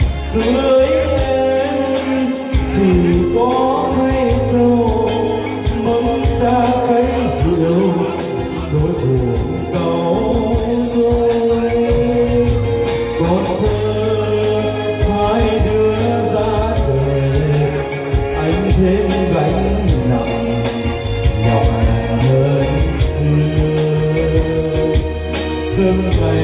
sớm